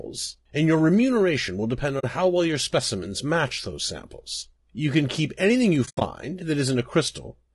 and your remuneration will depend on how well your specimens match those samples. You can keep anything you find that isn't a crystal,